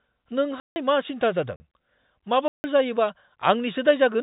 नोंहालाय मा सिनथा जादों? माबाफोर जायोबा आंनिसो दाय जागोन।